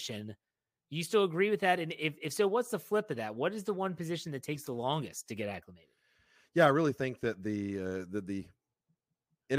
You still agree with that? And if, if so, what's the flip of that? What is the one position that takes the longest to get acclimated? Yeah, I really think that the uh, the